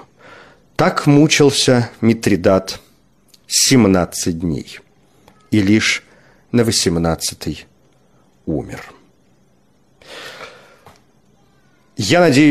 Так мучился Митридат 17 дней, и лишь на 18 й умер. Я надеюсь,